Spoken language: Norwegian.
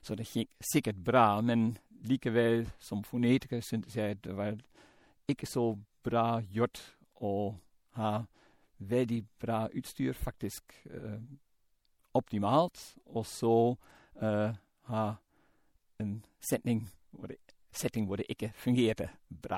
Så det gikk sikkert bra, men likevel, som fonetiker syntes jeg at det var l ikke så bra gjort å ha veldig bra utstyr, faktisk optimalt, og så ha en setning hvor det setting hvor det ikke fungerte bra.